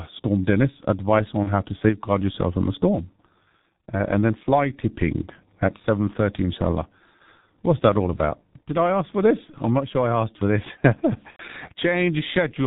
Storm Dennis, advice on how to safeguard yourself from the storm uh, and then fly tipping at 7.30 inshallah. What's that all about? Did I ask for this? I'm not sure I asked for this. Change schedule.